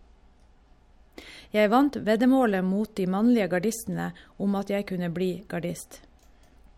Jeg vant veddemålet mot de mannlige gardistene om at jeg kunne bli gardist.